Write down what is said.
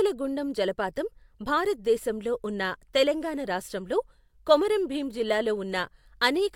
గుండం జలపాతం, భారత్ దేశంలో ఉన్న తెలంగాణ రాష్ట్రంలో, కొమరం భీం జిల్లాలో ఉన్న అనేక